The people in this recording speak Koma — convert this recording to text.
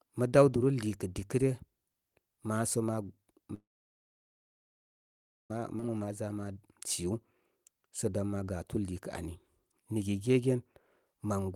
mə dawduru liikə dikə ryə maso ma, ma, ma kamu. Maza ma sir sə dan ma gatu liikə ani. Nigi gegen mangol,